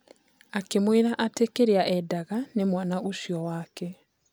Akĩmwĩra atĩ kĩrĩaendanga nĩ mwana ũcio wake.